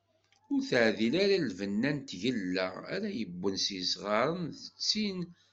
Ur d-teɛdil ara lbenna n tgella ara yewwen s yisɣaren d tin